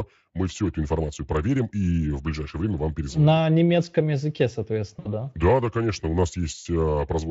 мы всю эту информацию проверим и в ближайшее время вам перезвоним. На немецком языке, соответственно, да? Да, да, конечно. У нас есть а,